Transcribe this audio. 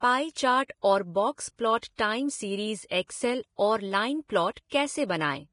पाई chart और box plot time series Excel और line plot कैसे बनाएं?